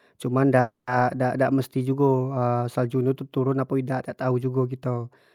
cuma dak-dak mesti jugo salju nyo turun atau tidak dak-dak tau jugo kito